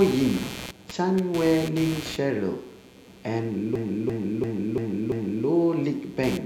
Ying Chan Wei Ling Cheryl and Loh Lik Peng